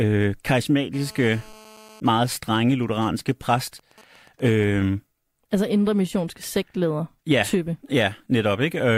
øh, karismatiske, meget strenge lutheranske præst. Øh, altså indre missionske sektleder-type. Ja, ja, netop, ikke?